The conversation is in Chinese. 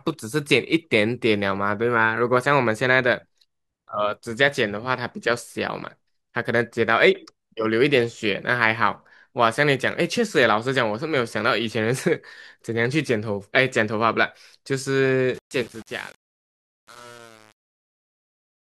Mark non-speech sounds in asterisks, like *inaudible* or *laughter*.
不只是剪一点点了嘛，对吗？如果像我们现在的呃指甲剪的话，它比较小嘛，它可能剪到诶有流一点血，那还好。哇，像你讲，诶，确实也，老实讲，我是没有想到以前人是 *laughs* 怎样去剪头，诶，剪头发不啦，就是剪指甲的啊，嗯对对对，